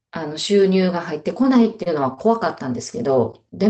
あの収入が入ってこないっていうのは怖かったんですけど、で